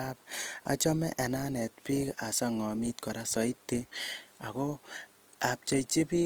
ngamun achame anendet biik asi ong'omit kora soiti ago apchechi biik